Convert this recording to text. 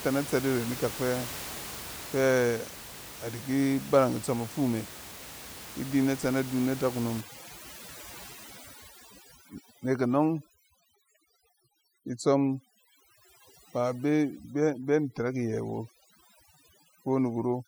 tɛ na tsɛt iren ikak fɛ adiki barang itsↄm ifu me ni di nɛ tsɛ na dun adakunom. Nek anↄng, itsↄm ba be ni tɛrɛk iyɛ awo ko ni kuro.